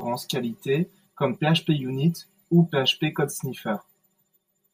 qualité comme PHPUnit ou PHP CodeSniffer